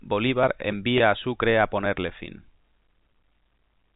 Bolívar envía a Sucre a ponerle fin.